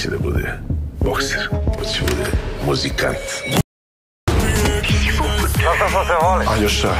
da bude bokser, hoće pa bude muzikant. Zato što se voli. Aljoša,